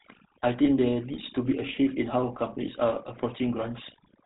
I think there needs to be a shift in how companies are approaching grants